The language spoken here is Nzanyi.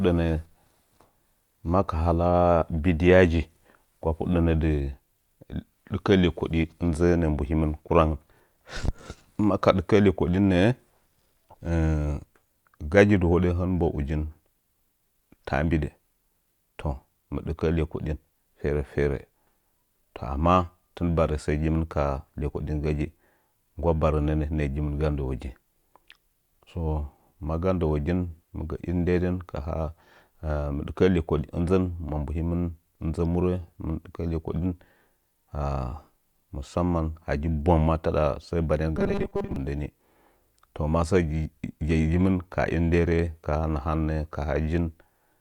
fudə nə maka hala bidiyaji nggwa fudɗənə dɨ ɗɨkə ledoɗi inzə nə'ə mbuhimin kurangən maka ɗɨkə lekodin nə'ə gaagi dɨhədə hɨnɨm mbəhə ujin taambidə to mɨ dɨkə'ə lekoɗin ferə ferə to amma tɨn barə səə gimɨn ka lekodin gagi nggwa barənə nə'ə gimɨn ga ndəwəgin. So maga ndəwogin mɨgə inderən keha mɨdikə lə lekodi inzən nzə murə lekodin musaman hagi bwang ma taɗa səə baryan ganə lekudi mɨndəni toh masə gii vivi mɨn ka inderən kaha nahannə jin